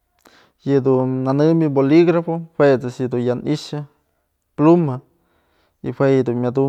Yëdun nënëmbyë boligrafo, jue ëjt's dun ya ni'ixë pluma y jue yëdun mya dum